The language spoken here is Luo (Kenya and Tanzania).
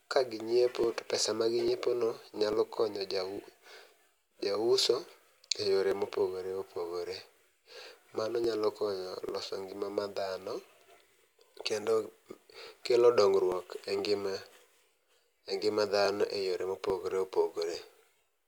ka ginyiepo to pesa ma ginyiepo no nya konyo jau jauso eyore mopogore opogore. Mano nyalo konyo loso ngima ma dhano kendo kelo dongruok e ngima e ngima dhano e yore mopogore opogore.